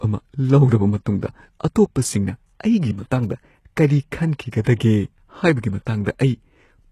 ꯑꯃ ꯂꯧꯔꯕ ꯃꯇꯨꯡꯗ ꯑꯇꯣꯞꯄꯁꯤꯡꯅ ꯑꯩꯒꯤ ꯃꯇꯥꯡꯗ ꯀꯔꯤ ꯈꯟꯈꯤꯒꯗꯒꯦ ꯍꯥꯏꯕꯒꯤ ꯃꯇꯥꯡꯗ ꯑꯩ